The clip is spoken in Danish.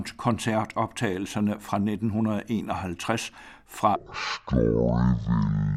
koncertoptagelserne fra 1951 fra Storyville